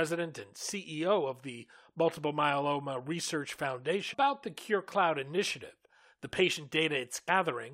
president and CEO of the Multiple Myeloma Research Foundation, about the Cure Cloud initiative, the patient data it's gathering,